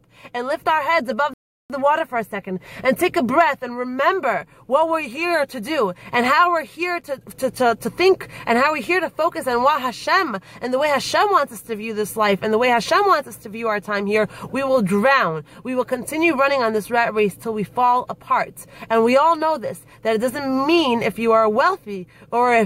and lift our heads above the water for a second and take a breath and remember what we're here to do and how we're here to, to, to, to think and how we're here to focus on what Hashem and the way Hashem wants us to view this life and the way Hashem wants us to view our time here, we will drown. We will continue running on this rat race till we fall apart. And we all know this, that it doesn't mean if you are wealthy or if